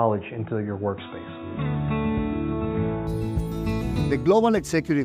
knowledge into your workspace. The Global Executive